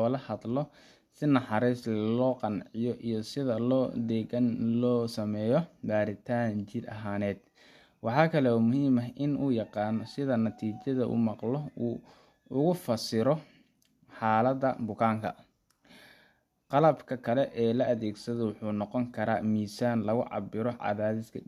hadlo si naxariis leh, loo qanciyo, iyo sida si degan loogu sameeyo baaritaan jidh ahaaneed. Waxaa kale oo muhiim ah in uu yaqaan sida natiijada uu maqlo uu ugu fasiro xaaladda bukaanka. Qalabka kale ee la adeegsado wuxuu noqon karaa miisaan lagu cabbiro cadaadiska